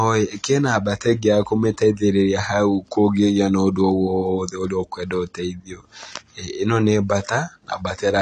ĩĩ, kĩna mbata ĩngĩ ya kũmĩteithĩrĩria hau, kũngĩgĩa na ũndũ o wothe ũrĩa ũkwenda ũteithio. ĩno nĩ mbata, na mbata